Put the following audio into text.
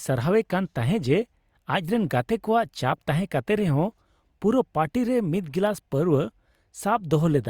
ᱥᱟᱨᱦᱟᱣᱮ ᱠᱟᱱ ᱛᱟᱦᱮᱸ ᱡᱮ ᱟᱡᱨᱮᱱ ᱜᱟᱛᱮ ᱠᱚᱣᱟᱜ ᱪᱟᱯ ᱛᱟᱦᱮᱸ ᱠᱟᱛᱮ ᱨᱮᱦᱚᱸ ᱯᱩᱨᱟᱹ ᱯᱟᱨᱴᱤ ᱨᱮ ᱢᱤᱫ ᱜᱤᱞᱟᱹᱥ ᱯᱟᱹᱣᱨᱟᱹᱭ ᱥᱟᱵ ᱫᱚᱦᱚ ᱞᱮᱫᱟ